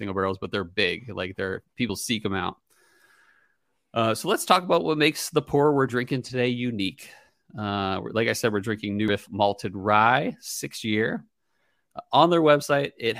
single barrels, but they're big. Like they're people seek them out. Uh, so let's talk about what makes the pour we're drinking today unique. Uh, like I said, we're drinking New Riff malted rye, six year. Uh, on their website, it